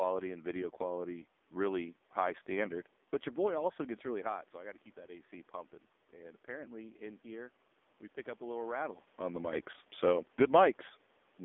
quality and video quality really high standard. But your boy also gets really hot, so I got to keep that AC pumping. And apparently in here, we pick up a little rattle on the mics. So good mics.